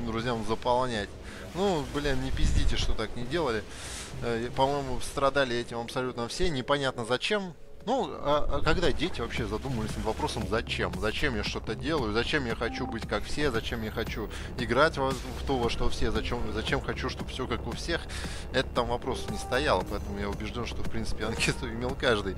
друзьям заполнять. Ну, блин, не пиздите, что так не делали. Э, по-моему, страдали этим абсолютно все. Непонятно зачем. Ну, а, а когда дети вообще задумывались над вопросом, зачем? Зачем я что-то делаю? Зачем я хочу быть как все? Зачем я хочу играть во, в то, во что все? Зачем, зачем хочу, чтобы все как у всех? Это там вопрос не стояло, поэтому я убежден, что, в принципе, анкету имел каждый.